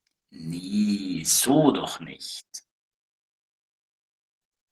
Nee, so doch nicht